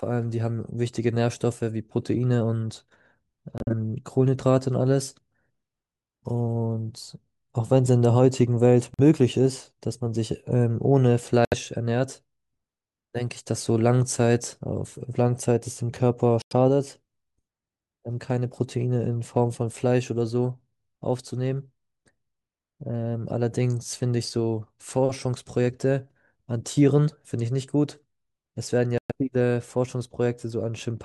allem, die haben wichtige Nährstoffe wie Proteine und ähm, Kohlenhydrate und alles. Und auch wenn es in der heutigen Welt möglich ist, dass man sich ähm, ohne Fleisch ernährt, denke ich, dass so Langzeit, auf auf Langzeit es dem Körper schadet, ähm, keine Proteine in Form von Fleisch oder so aufzunehmen. Ähm, allerdings finde ich so Forschungsprojekte an Tieren, finde ich nicht gut. Es werden ja viele Forschungsprojekte so an